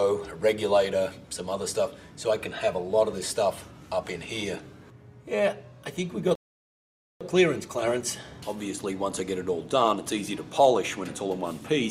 a regulator, some other stuff, so I can have a lot of this stuff up in here. Yeah, I think we got clearance, Clarence. Obviously, once I get it all done, it's easy to polish when it's all in one piece.